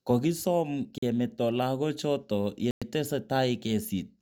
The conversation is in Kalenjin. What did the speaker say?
Kogisom kemeto lagoochoto yetesetai kesiit